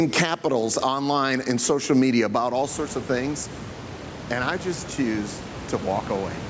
capitals online and social media about all sorts of things, and I just choose to walk away